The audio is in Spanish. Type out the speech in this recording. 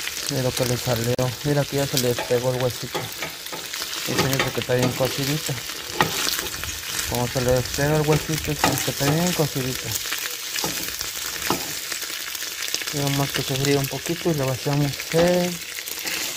de lo que le salió mira aquí ya se le despegó el huesito eso es que está bien cocidito, como se le despega el huesito es que está bien cocidito. Vamos que se fría un poquito y le vaciamos el